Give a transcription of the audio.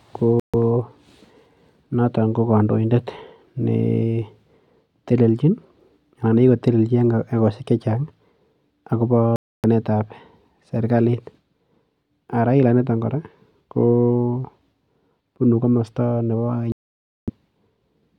konoto ko kandoindet netelelchin anan nekikotelelji en egosiek che chang agobo pinganetab sergalit. Raila initok kora kobunu komesta nebo